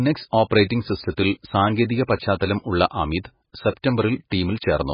Linux operating സിസ്റ്റത്തിൽ സാങ്കേതിക പശ്ചാത്തലം ഉള്ള അമിത്, സെപ്റ്റംബറിൽ ടീമിൽ ചേർന്നു.